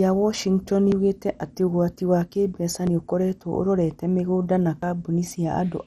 ya Washington yugĩte atĩ ũgwati wa kĩĩmbeca nĩ ũkoretwo ũrorete mĩgũnda na kambuni cia andũ